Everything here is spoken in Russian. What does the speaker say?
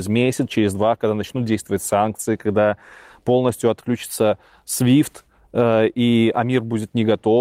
месяц, через два, когда начнут действовать санкции, когда полностью отключится Swift, э, и Амир будет не готов,